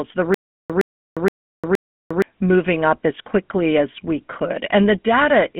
the moving up as quickly as we could. And the data